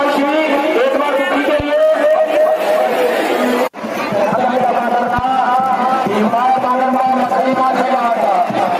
वापसी एक बार मुक्ति के लिए हमारा बागरवा मछली मार